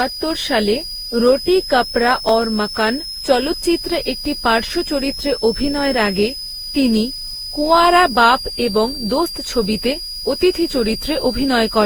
চুয়াত্তর সালে 'রোটি কাপড়া অওর মাকান' চলচ্চিত্রে একটি পার্শ্ব চরিত্রে অভিনয়ের আগে তিনি 'কুঁওয়ারা', 'বাপ' এবং 'দোস্ত' ছবিতে অতিথি চরিত্রে অভিনয়